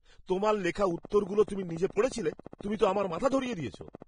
তোমার লেখা উত্তরগুলো তুমি নিজে পড়েছিলে? তুমি তো আমার মাথা ধরিয়ে দিয়েছো।